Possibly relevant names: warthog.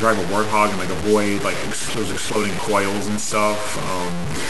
drive a warthog and like avoid like ex those exploding coils and stuff. Um